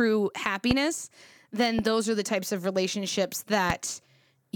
true happiness, then those are the types of relationships that